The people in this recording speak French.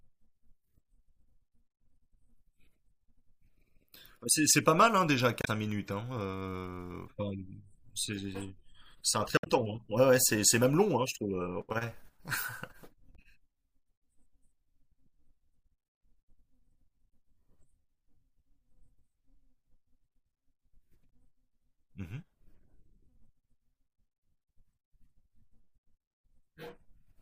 C'est c'est pas mal hein, déjà 45 minutes. Hein. euh, enfin, c'est c'est un très temps. hein. Ouais, ouais, c'est c'est même long, hein, je trouve. euh, Ouais. Mhm.